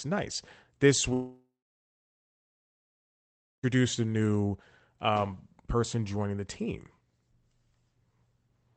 Nice. This week introduced a new um, person joining the team.